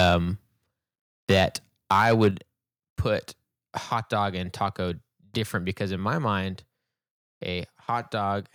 Um that I would put hot dog and taco different because in my mind a hot dog